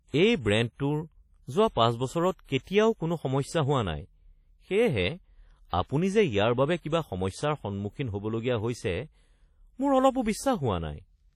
এই ব্ৰেণ্ডটোৰ যোৱা ৫ বছৰত কেতিয়াও কোনো সমস্যা হোৱা নাই, সেয়েহে আপুনি যে ইয়াৰ বাবে কিবা সমস্যাৰ সন্মুখীন হ’বলগীয়া হৈছে মোৰ অলপো বিশ্বাস হোৱা নাই। (দোকানী)